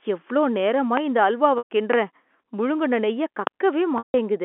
எவ்ளோ நேரமா இந்த அல்வாவ கிண்ட்றேன்... முழுங்குன நெய்ய கக்கவே மாட்டேங்குதே.